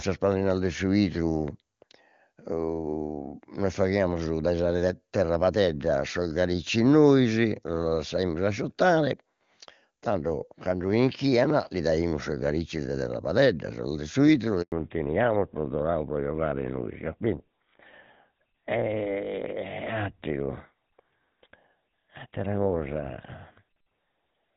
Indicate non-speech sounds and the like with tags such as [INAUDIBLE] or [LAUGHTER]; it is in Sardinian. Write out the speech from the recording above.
sas pallinas de su 'idru [HESITATION] nos faghiamus dai sa ter- terrapadedda sos garicis nois, los lassaimus asciuttare, tando cando 'inchian lis daimus sos garicis de terrapadedda, sos de su 'idru los munteniamus pro [HESITATION] pro giogare nois [UNINTELLIGIBLE] e [HESITATION] atteru attera cosa